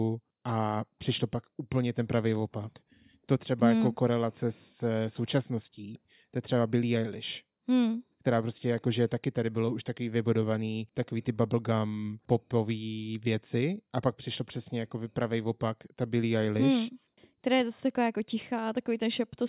a přišlo pak úplně ten pravý opak. To třeba hmm. jako korelace s eh, současností, to je třeba Billie Eilish. Hmm která prostě jakože taky tady bylo už takový vybodovaný, takový ty bubblegum popový věci a pak přišlo přesně jako pravý opak, ta Billie Eilish. Hmm. Která je zase taková jako tichá, takový ten